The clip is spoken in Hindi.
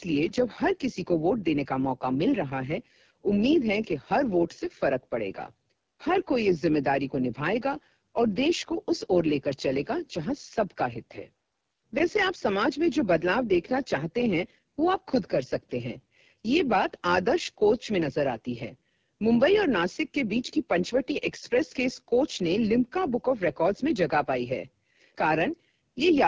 इसलिए जब हर किसी को वोट देने का मौका मिल रहा है उम्मीद है कि हर वोट से फर्क पड़ेगा हर कोई इस जिम्मेदारी को निभाएगा और देश को उस ओर लेकर चलेगा जहां सबका हित है वैसे आप समाज में जो बदलाव देखना चाहते हैं वो आप खुद कर सकते हैं ये बात आदर्श कोच में नजर आती है मुंबई और नासिक के बीच की पंचवटी एक्सप्रेस के इस कोच ने लिम्का बुक ऑफ रिकॉर्ड्स में जगह पाई है कारण ये